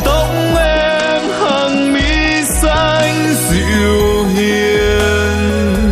tóc em dịu hiền